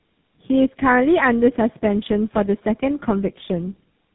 he is currently under suspension for the second conviction